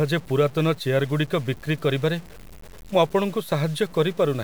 ଯେ ପୁରାତନ ଚେୟାରଗୁଡ଼ିକ ବିକ୍ରି କରିବାରେ ମୁଁ ଆପଣଙ୍କୁ ସାହାଯ୍ୟ କରିପାରୁନାହିଁ।